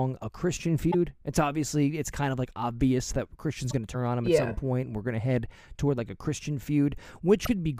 a Christian feud. It's obviously, it's kind of like obvious that Christian's going to turn on him yeah. at some point. And we're going to head toward like a Christian feud, which could be